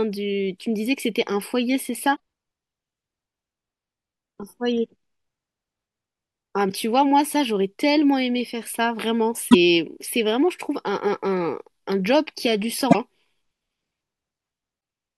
du... Tu me disais que c'était un foyer, c'est ça? Un foyer. Ah tu vois, moi, ça, j'aurais tellement aimé faire ça, vraiment. C'est c'est vraiment, je trouve, un, un, un, un job qui a du sens, vois?